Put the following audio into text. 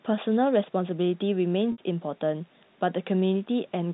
personal responsibility remains important but the community and